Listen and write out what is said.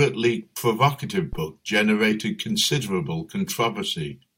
provocative book generated considerable controversy.